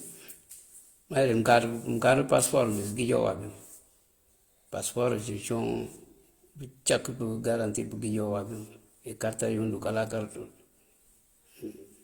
leegi mëënkáaţ pasëpor mëëndi káangíinjá uwáabiyoŋ. Pasëpor ţí cíwun uncak pëëngárantir pëëngíinjá uwabiyoŋ inkárëtayun dunká lákar ţël.